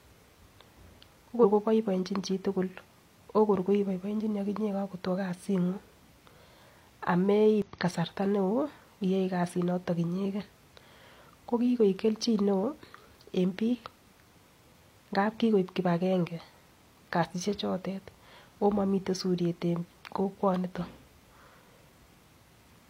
ko kor koboiboenjin chitugul ko kor iboiboitu okinyee kakotwo kasit ng'ung ameib kasarta neoo iyoe kasit noton inyegen ko kikoik kelchin neoo en biik ngap kikoib kibagange kasisiek chotet ako momiten suryet en kokwoniton